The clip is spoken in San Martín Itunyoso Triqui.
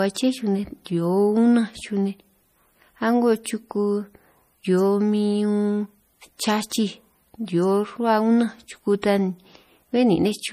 aché chuj nej si hio unanj chuj nej, a'ngo chuku hio min unn chachij, hio rruhua unanj chuku tan ni bé nin' nej